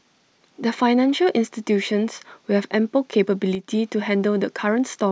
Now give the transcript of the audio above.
the financial institutions will have ample capability to handle the current storm